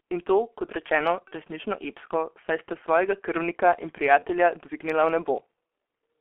In to, kot rečeno, resnično epsko, saj sta svojega krvnika in prijatelja dvignila v nebo.